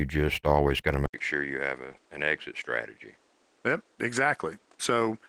just always got to make sure you have a, an exit strategy. Yep, exactly. So